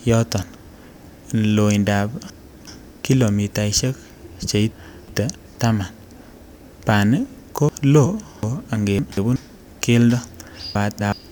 yoton loindab kilomitaishek cheite taman, banii ko loo ng'ebun keldo kobaten